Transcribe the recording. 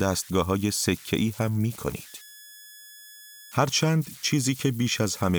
دستگاه های سکه ای هم می کنید. هرچند چیزی که بیش از همه